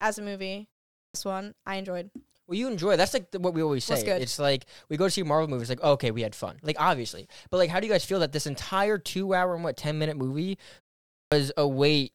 as a movie for this one, I enjoyed. Well, you enjoy. That's like the, what we always say. It's like we go to see Marvel movies. Like, okay, we had fun. Like, obviously, but like, how do you guys feel that this entire two-hour and what ten-minute movie was a wait?